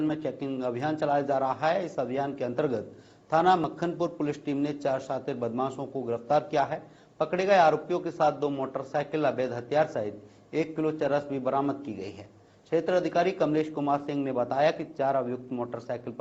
में चेकिंग अभियान चलाया जा रहा है इस अभियान के अंतर्गत थाना मक्खनपुर पुलिस टीम ने चार शातिर बदमाशों को गिरफ्तार किया है पकड़े गए आरोपियों के साथ दो मोटरसाइकिल अवैध हथियार सहित एक किलो चरस भी बरामद की गई है क्षेत्र अधिकारी कमलेश कुमार सिंह ने बताया कि चार अभियुक्त मोटरसाइकिल